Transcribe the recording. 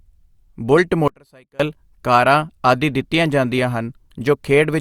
bullet motorcycle, ਕਾਰਾਂ ਆਦਿ ਦਿੱਤੀਆਂ ਜਾਂਦੀਆਂ ਹਨ ਜੋ ਖੇਡ ਵਿਚ